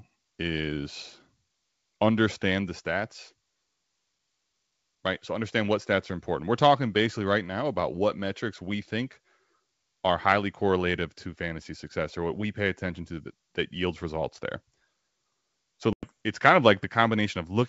is understand the stats right? So understand what stats are important. We're talking basically right now about what metrics we think are highly correlative to fantasy success or what we pay attention to that, that yields results there. So it's kind of like the combination of looking